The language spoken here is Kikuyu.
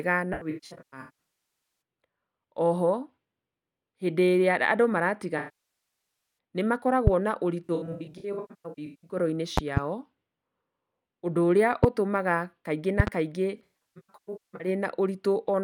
mwega na wĩ cama. O ho hĩndĩ ĩrĩa andũ maratigana nĩmakoragwo na ũritũ mũingĩ wa mawũigwi ngoro-inĩ ciao, ũndũ ũrĩa ũtũmaga kaingĩ na kaingĩ makorwo marĩ na ũritũ ona